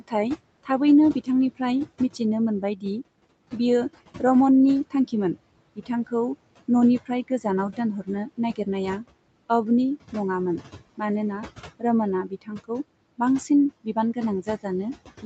नाथाय थाबैनो बिथांनिफ्राय मिथिनो मोनबाय दि, बेयो रमननि थांखिमोन बिथांखौ न'निफ्राय गोजानाव दोनहरनो नागिरनाया, अभनि नङामोन मानोना रमनअ बिथांखौ बांसिन बिबानगोनां जाजानो